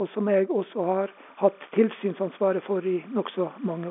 Og som jeg også har hatt tilsynsansvaret for i nokså mange